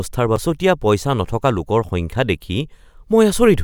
অৱস্থাৰ সাঁচতীয়া পইচা নথকা লোকৰ সংখ্যা দেখি মই আচৰিত